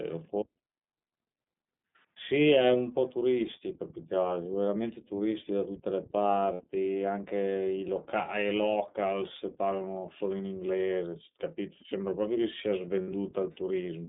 Sì, è un po' turistico più che altro, veramente turisti da tutte le parti, anche i, loca- i locals parlano solo in inglese, c- capito? Sembra proprio che sia svenduta al turismo.